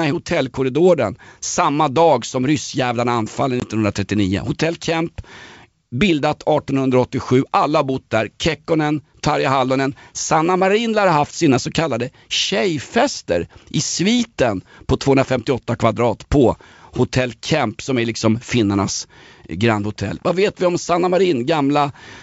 i hotellkorridoren samma dag som ryssjävlarna anfaller 1939. Hotell Kemp, bildat 1887, alla bott där. Kekkonen, Tarja Hallonen, Sanna Marin lär ha haft sina så kallade tjejfester i sviten på 258 kvadrat på Hotell Kemp som är liksom finnarnas eh, Grand Hotel. Vad vet vi om Sanna Marin, gamla